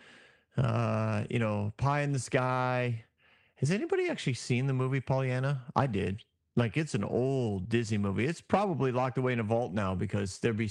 uh, you know, pie in the sky. Has anybody actually seen the movie Pollyanna? I did. Like, it's an old Disney movie. It's probably locked away in a vault now because there'd be